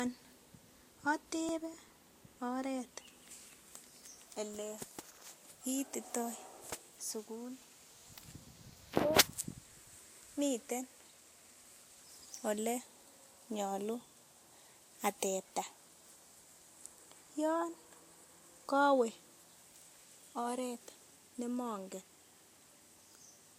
otebe oret ele kiitito suguli komiten ele nyolu ateptaa yoon kowe oret nemongen